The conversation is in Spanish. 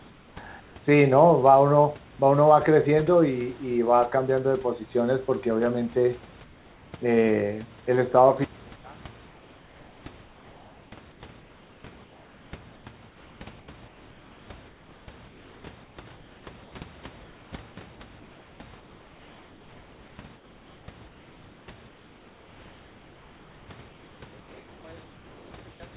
Sí, ¿no? Va uno, va uno va creciendo y, y va cambiando de posiciones porque obviamente eh, el estado físico cambia, ¿no? O sea, la velocidad, eh, un poco la destreza. Oye, ¿y cómo es, cómo es, ya, ya te